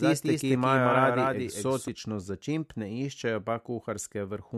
Za tiste, ki imajo radi eksotičnost začimb, ne iščejo pa kuharske